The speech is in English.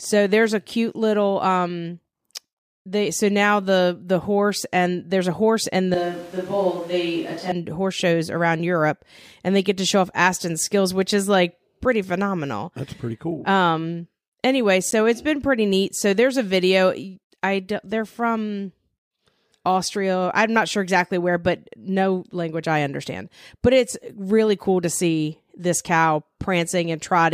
So there's a cute little um they so now the the horse and there's a horse and the the bull they attend horse shows around Europe and they get to show off Aston's skills which is like pretty phenomenal. That's pretty cool. Um anyway, so it's been pretty neat. So there's a video I they're from Austria. I'm not sure exactly where, but no language I understand. But it's really cool to see this cow prancing and trotting